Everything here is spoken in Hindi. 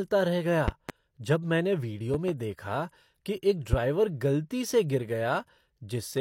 मलता रह गया जब मैंने वीडियो में देखा कि एक ड्राइवर गलती से गिर गया जिससे